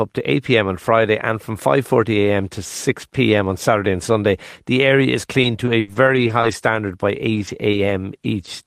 up to 8pm on Friday and from 5.40am to 6pm on Saturday and Sunday. The area is cleaned to a very high standard by 8am each